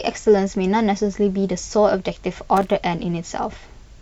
excellence may not necessarily be the sole objective or the end in itself